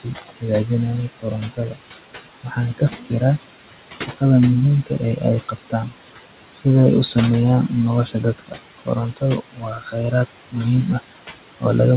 ee hagaajinaya korontada, waxa aan ka fikiraa shaqada muhiimka ah ee ay qabtaan, iyo sida ay u saameeyaan nolosha dadka. Korontada waa kheyraad muhiim ah oo aan ka